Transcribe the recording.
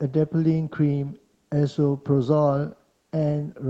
Adapalene Cream Esomeprazole and